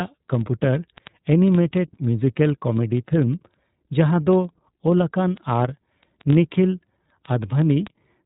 computer animated musical comedy film ᱡᱟᱦᱟᱸ ᱫᱚ ᱚᱞᱟᱠᱟᱱ ᱟᱨ ᱱᱤᱠᱷᱤᱞ ᱟᱫᱵᱷᱟᱱᱤ